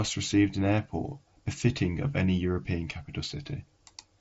thus received an airport befitting of any European capital city.